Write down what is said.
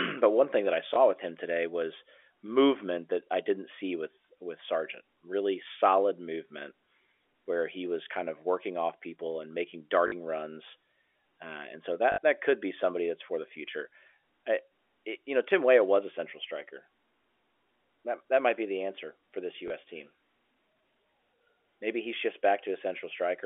but one thing that I saw with him today was movement that I didn't see with with Sargent. Really solid movement where he was kind of working off people and making darting runs. Uh, and so that that could be somebody that's for the future. I, it, you know, Tim Weah was a central striker. That that might be the answer for this U.S. team maybe he shifts back to a central striker